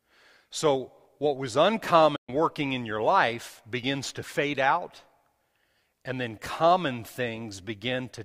So, what was uncommon working in your life begins to fade out, and then common things begin to